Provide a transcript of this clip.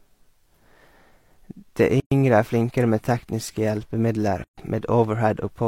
De yngre er flinkere med tekniske hjelpemidler, med overhead og